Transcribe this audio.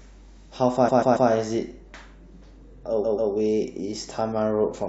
How Far IS IT away IS Talma Road from